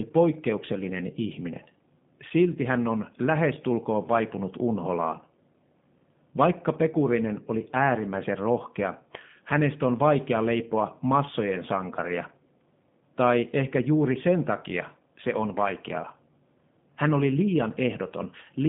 poikkeuksellinen ihminen. Silti hän on lähestulkoon vaipunut unholaan. Vaikka Pekurinen oli äärimmäisen rohkea, hänestä on vaikea leipoa massojen sankaria. Tai ehkä juuri sen takia se on vaikeaa. Hän oli liian ehdoton,